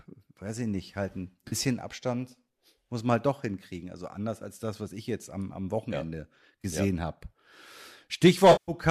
weiß ich nicht, halt ein bisschen Abstand muss man halt doch hinkriegen. Also anders als das, was ich jetzt am, am Wochenende ja. gesehen ja. habe. Stichwort